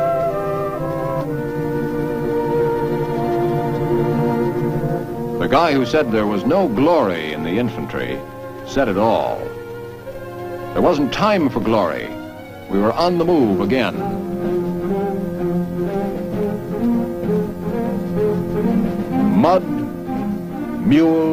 The guy who said there was no glory in the infantry said it all. There wasn't time for glory. We were on the move again. Mud, mules,